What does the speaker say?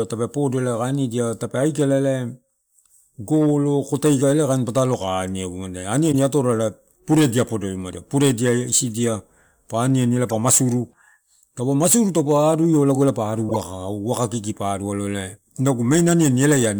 tape podo kai anidia tape aikala umado eh kain pataloua, golo, koteka ela kain pataloua kai. Aniegu aniani atorola puredia podo umado. Puredia isidia pa aniani pa masuru. Taupa masuru taupe ari io, lago ela, pa aru uwaka. Uwaka kiki pa aru alo eu, ela inau agu main aniani ia